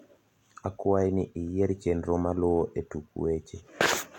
akwai ni iyier chenro maluo e tuk weche